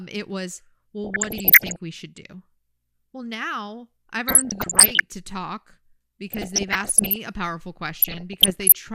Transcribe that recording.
it was, well, what do you think we should do? Well, now I've earned the right to talk because they've asked me a powerful question because they